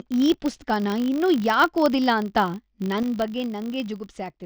ಈ ಪುಸ್ತಕನ ಇನ್ನೂ ಯಾಕ್ ಓದಿಲ್ಲ ಅಂತ ನನ್ ಬಗ್ಗೆ ನಂಗೇ ಜುಗುಪ್ಸೆ ಆಗ್ತಿದೆ.